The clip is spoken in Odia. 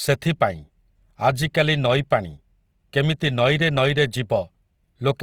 ସେଥିପାଇଁ, ଆଜିକାଲି ନଈପାଣି, କେମିତି ନଈରେ ନଈରେ ଯିବ, ଲୋକେ